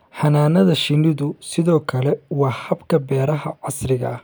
Xannaanada shinnidu sidoo kale waa habka beeraha casriga ah.